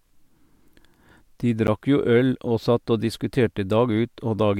De drakk jo øl, og satt og diskuterte dag ut og dag